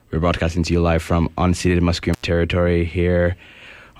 we're broadcasting to you live from unceded Musqueam territory here